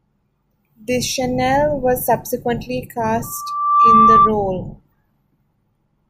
Deschanel was subsequently cast in the role.